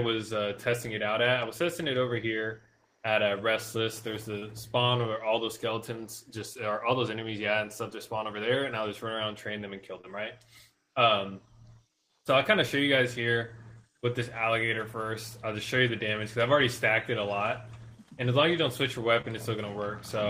was uh, testing it out at. I was testing it over here at a uh, Restless. There's the spawn where all those skeletons just, or all those enemies, yeah, and stuff just spawn over there, and I'll just run around, train them, and kill them, right? Um, so I'll kind of show you guys here with this alligator first. I'll just show you the damage because I've already stacked it a lot. And as long as you don't switch your weapon, it's still going to work. So